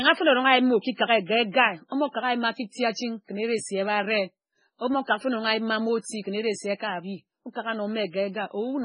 fene erong ayip ma oki kaka ye ka egae ómo kak ayip ma aki ti achiń ken eresi éba reńg ōmo kak fene ayip āmo ti ken eresi eka bi okak gha áno mme ka ega ebu